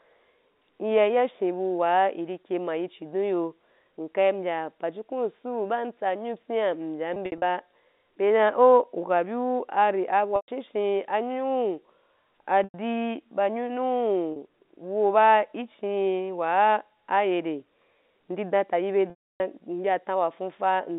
i ya i ya fyen bu wa i ri kye ma yi chi don ki yo nka ri mbya apajukun suu wa ntsa nwo byam mbyam be ba, be dan oh u ka biu reaa abu wa fyen fyen anyunu adii ba nyunu wo ba ki chin waa ki chin aye rai indi dan ka yi be dan in ya tam wa tunta